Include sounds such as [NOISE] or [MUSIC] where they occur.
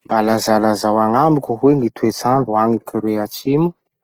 Mba lazalazao agnamiko hoe gny toetsandro [NOISE] agny Kore Atsimo?